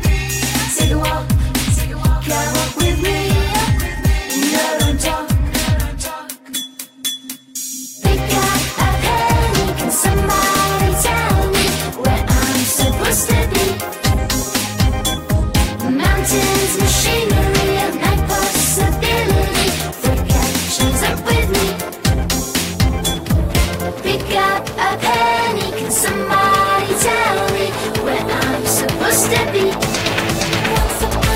supposed to be Mountains, machinery, night possibility up with me Pick up a pen.